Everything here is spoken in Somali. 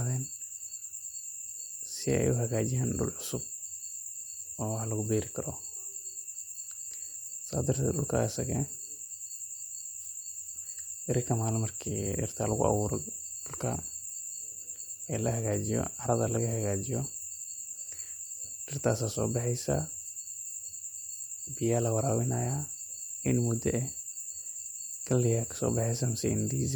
si aay uhaagajiyaan dul cusub, marka dirta lagu soo beero, lagu